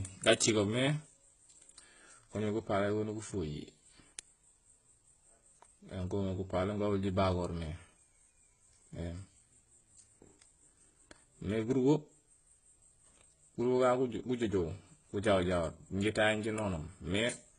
ga cigaamé goomé gupalaay goniyee gufoji. Ēém go goomé gupaloom gan oli jibagoormé éém. Mé gurubo gurubo gagu gujojoow gujahoor jahoor injé tahé injé nonoom é